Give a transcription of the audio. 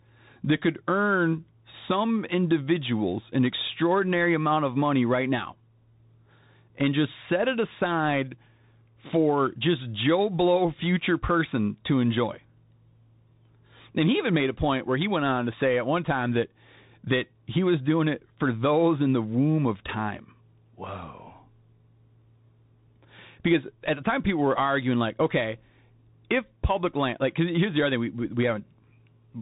that could earn some individuals an extraordinary amount of money right now, and just set it aside for just Joe Blow future person to enjoy. And he even made a point where he went on to say at one time that that he was doing it for those in the womb of time. Whoa because at the time people were arguing like, okay, if public land, like, because here's the other thing we, we, we haven't